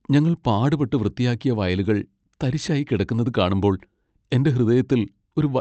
ഞങ്ങൾ പാടുപെട്ട് വൃത്തിയാക്കിയ വയലുകൾ തരിശായി കിടക്കുന്നത് കാണുമ്പോൾ എന്റെ ഹൃദയത്തിൽ ഒരു